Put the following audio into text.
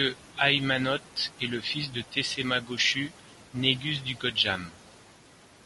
Haymanot est le fils de Tessemma Goshu, Négus du Godjam.